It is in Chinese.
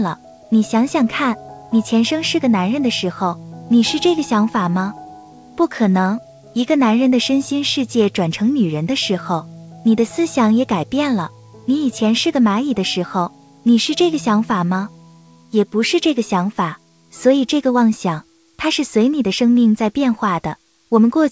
了。你想想看，你前生是个男人的时候，你是这个想法吗？不可能。一个男人的身心世界转成女人的时候，你的思想也改变了。你以前是个蚂蚁的时候，你是这个想法吗？也不是这个想法。所以这个妄想，它是随你的生命在变化的。我们过